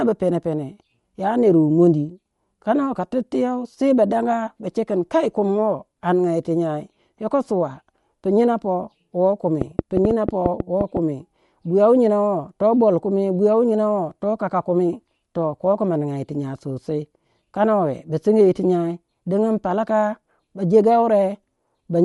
pene penene ya ner wu mondi, kanawe ka timte sei ba danga che kin kai kumi woh a ninga yir ti nyai, yoko suwa pu nyina pou woh kumi, pu nyina pou woh kumi. Buya wu nyina woh to bol kumi, buya wu nyina woh toh kaka kumi. Toh ko ku ma ninga yir ti nyai kwankwan. Kanawe ba sengo ti nyai digin palaka ba jegaure ba